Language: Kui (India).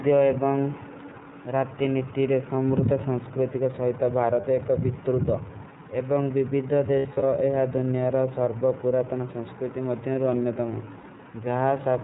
ଏବଂ ରାତି ନିତିଲେ ସମୁର୍ଥ ସଂସ୍କୃତି କୋ ସହିତା ବାରତେ ଏକ ଵିଷ୍ଟୁରୁଦୋ। ଏବଂ ଵିଭୀଦୋ ଦେଶୋ ଏହା ଦୁନ୍ଯାରୋ ସର୍ଵପୁରାତନ ସଂସ୍କୃତି ମଦ୍ଯାରୋ ଅନ୍ଯଦମୋ। ଜହାସ,